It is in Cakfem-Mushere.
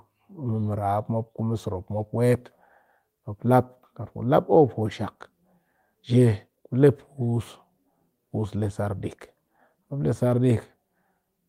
mɨ mirap mop ku mɨ sirop mop wet kat ku lap o pushak jee ku le pus le sar dick mop le sar dick